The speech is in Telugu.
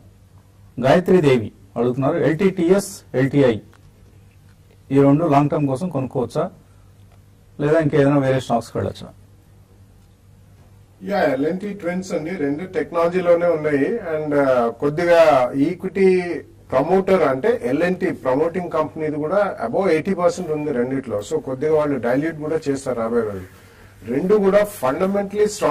గాయత్రీదేవి అడుగుతున్నారు ఎల్టీటీఎస్ ఎల్టీఐ ఈ రెండు లాంగ్ టర్మ్ కోసం కొనుక్కోవచ్చా లేదా ఇంకేదైనా వేరే స్టాక్స్కి వెళ్ళొచ్చా యా ఎల్ఎన్టీ ట్రెండ్స్ అండి రెండు టెక్నాలజీలోనే ఉన్నాయి అండ్ కొద్దిగా ఈక్విటీ ప్రమోటర్ అంటే ఎల్ఎన్టీ ప్రమోటింగ్ కంపెనీది కూడా అబౌవ్ ఎయిటీ పర్సెంట్ ఉంది రెండిట్లో సో కొద్దిగా వాళ్ళు డైల్యూట్ కూడా చేస్తారు రాబోయే రోజు రెండు కూడా ఫండమెంటలీ స్ట్రాంగ్